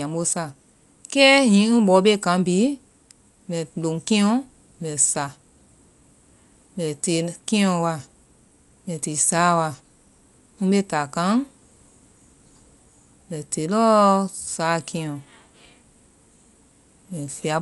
liambo sá, kɛ hiŋi ŋ bɔ bée kaŋ bii ŋ loŋ kehɔ mbɛ sá ŋmbɛ tee kehɔ wa ŋmbɛ tee saa wa, ŋ bée taa kaŋ ŋmbɛ tée lɔɔ saa kehɔ ŋmbɛ fiya